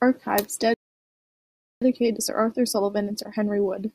archives dedicated to Sir Arthur Sullivan and Sir Henry Wood.